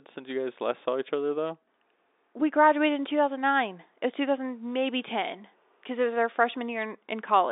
since you guys last saw each other, though. We graduated in 2009. It was 2000, maybe 10, because it was our freshman year in, in college.